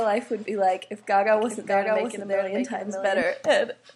life would be like if Gaga wasn't there to make it a million times better. And